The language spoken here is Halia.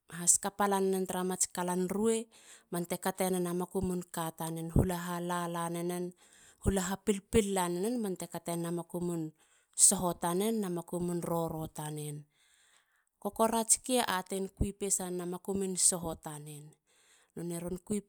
haskapa lane nen tara mats kalan ruei. te katenen a makumun ka tanen. hula hala nenen. hula ha pilpilenen bante katenen a makumun soho tanen. na makumun roro tanen. Kokoratski e atein kui peseiena makumun soho tanen.